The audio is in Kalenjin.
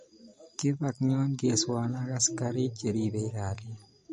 Kibak Nyongweso ak askariik che ribei kalyee.